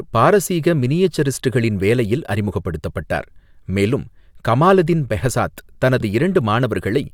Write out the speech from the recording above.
பாரசீக மினியேச்சரிஸ்டுகளின் வேலையில் அறிமுகப்படுத்தப்பட்டார், மேலும் கமாலெடின் பெஹ்சாத் தனது இரண்டு மாணவர்களை